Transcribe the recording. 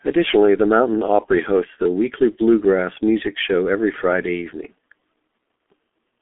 Additionally, the Mountain Opry hosts a weekly bluegrass music show every Friday evening.